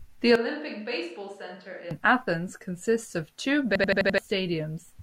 The Olympic Baseball Centre in Athens consists of two Baseball stadiums.